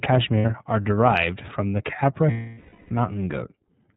Cashmere are derived from the "capra mountain goat.